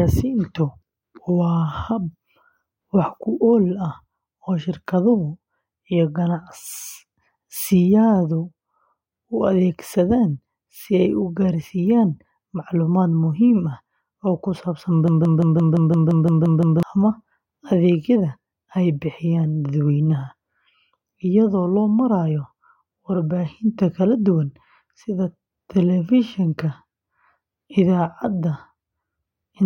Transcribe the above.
Xayaysiintu waa hab wax ku ool ah oo shirkaduhu iyo ganacsiyadu u adeegsadaan si ay u gaarsiiyaan macluumaad muhiim ah oo ku saabsan ama adeegyada ay bixiyaan dadweynaha, iyadoo loo marayo warbaahinta kala duwan sida telefishinka, idaacadda,